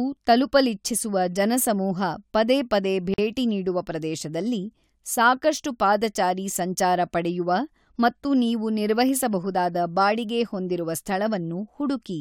ತಲುಪಲಿಚ್ಛಿಸುವ ಜನಸಮೂಹ ಪದೇಪದೇ ಭೇಟಿ ನೀಡುವ ಪ್ರದೇಶದಲ್ಲಿ, ಸಾಕಷ್ಟು ಪಾದಚಾರಿ ಸಂಚಾರ ಪಡೆಯುವ ಮತ್ತು ನೀವು ನಿರ್ವಹಿಸಬಹುದಾದ ಬಾಡಿಗೆ ಹೊಂದಿರುವ ಸ್ಥಳವನ್ನು ಹುಡುಕಿ.